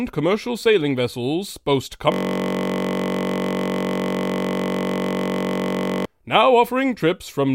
commercial sailing vessels boast Now offering trips from